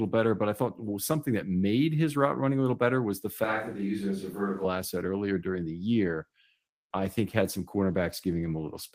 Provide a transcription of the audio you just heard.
better, but I thought something that made his route running a little better was the fact that they used him as a vertical asset earlier during the year I think had some cornerbacks giving him a little